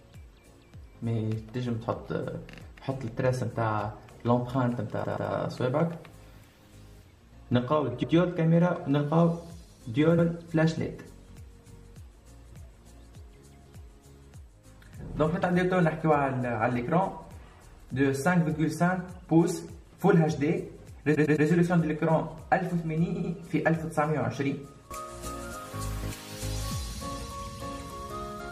مي تنجم تحط تحط التراس نتاع لومبرانت نتاع صوابعك نلقاو ديول كاميرا ونلقاو ديول فلاش ليت دونك نتاع نحكيو على على l'écran دو 5,5 فول اتش دي ريزوليوشن الكرون 1080 في 1920